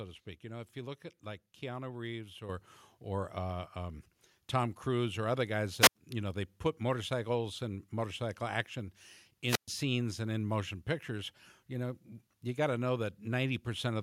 to speak. You know, if you look at like Keanu Reeves or or uh, um, Tom Cruise or other guys you know they put motorcycles and motorcycle action scenes and in motion pictures. You know, you got to know that 90% of